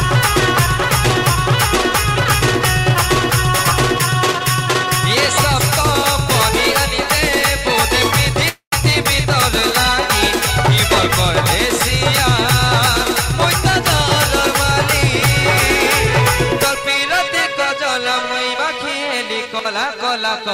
लाखो लाखो